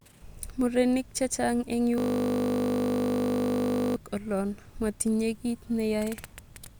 Murenik chechang eng olon motinye kiit neyoe